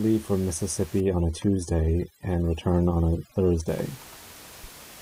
leave for Mississippi on a Tuesday and return on a Thursday.